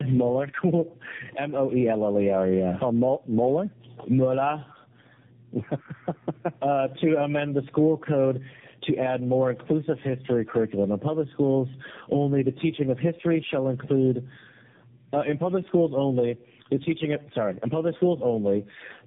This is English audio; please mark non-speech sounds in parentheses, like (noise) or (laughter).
Mueller school M O E L L E R, yeah. Oh, Mul- Mueller? (laughs) uh, to amend the school code to add more inclusive history curriculum. In public schools, only the teaching of history shall include uh, in public schools only, the teaching of, sorry, in public schools only,